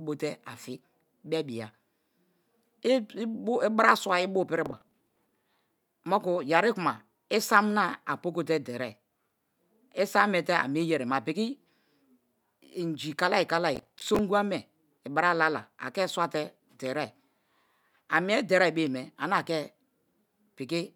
kurobote a fi bebia. Ibaraswa ibu piriba, moku iyeri kuma isam ane apokote derie̱ isame te amie yerime apiki inji kalai kalai songu anne ibara lala akeswate derie amie derie bo ye me ane ake piki